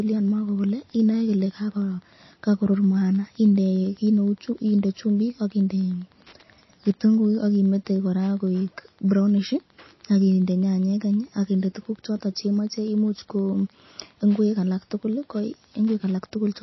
tar korur inde chumbik ,akinde kitunguik akimete koek brownish akinde nyanyek any ii akinde tukuk chekemache ichob imuch ko ingwek,